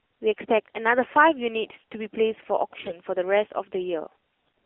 we expect another five units to be placed for auction for the rest of the year